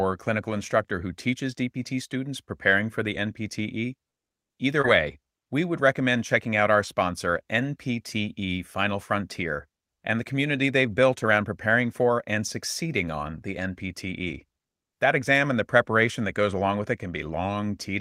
or clinical instructor who teaches DPT students preparing for the NPTE? Either way, we would recommend checking out our sponsor, NPTE Final Frontier, and the community they've built around preparing for and succeeding on the NPTE. That exam and the preparation that goes along with it can be long,